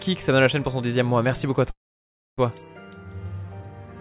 qui s'abonne à la chaîne pour son dixième mois. Merci beaucoup à toi.